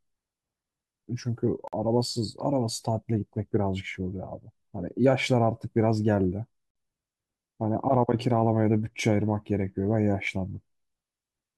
Çünkü arabasız arabası tatile gitmek birazcık şey oluyor abi. Hani yaşlar artık biraz geldi. Hani araba kiralamaya da bütçe ayırmak gerekiyor. Ben yaşlandım.